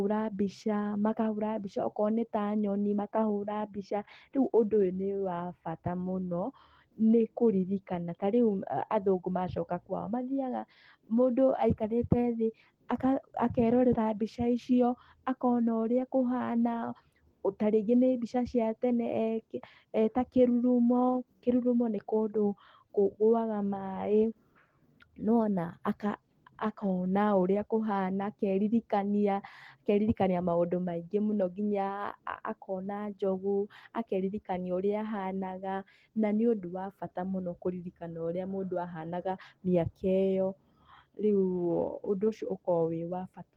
mbica, makahũra mbica akorwo nĩ ta nyoni, makahũra mbica, rĩu ũndũ ũyũ nĩ wa bata mũno nĩkũririkana. Tarĩu athũngũ macoka kwao, mathiaga, mũndũ aikarĩte thĩ, akerorera mbica icio, akona ũrĩa kũhana, ta rĩngĩ nĩ mbica cia tene eta kĩrurumo. Kĩrurumo nĩ kũndũ kũgũaga maĩ, nĩwona, aka akona ũrĩa kũhana akeririkania, akeririkania maũndũ maingĩ mũno kinya akona njogu, akeririkania ũrĩa ahanaga, na nĩũndũ wa bata mũno kũririkana ũrĩa mũndũ ahanaga mĩaka ĩyo. Riũ ũndũ ũcio ũkoragwo wĩ wa bata